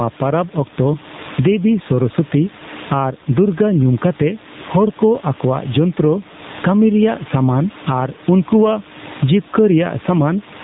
ᱯᱟᱨᱟᱵᱽ ᱚᱠᱛᱚ ᱫᱮᱵᱤ ᱥᱚᱨᱚᱥᱚᱛᱤ ᱟᱨ ᱫᱩᱨᱜᱟᱹ ᱧᱩᱢ ᱠᱟᱛᱮ ᱦᱚᱲᱠᱚ ᱟᱠᱚᱣᱟᱜ ᱡᱚᱱᱛᱨᱚ, ᱠᱟᱢᱤ ᱨᱮᱭᱟᱜ ᱥᱟᱢᱟᱱ ᱟᱨ ᱩᱱᱠᱩᱭᱟᱜ ᱡᱤᱵᱽᱠᱟᱹ ᱨᱮᱭᱟᱜ ᱥᱟᱢᱟᱱ